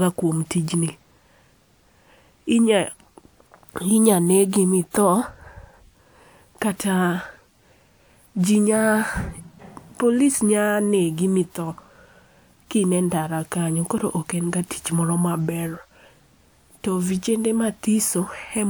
kuom tijni. Inya negi mitho, kata polis nyanegi mitho, kine ndara kanyo, koro ok en ga tich moro maber. To vijende mathiso ema